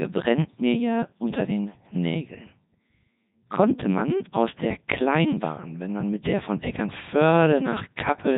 brennt mir ja unter den Nägeln. Konnte man aus der Kleinbahn, wenn man mit der von Eckernförde nach Kappeln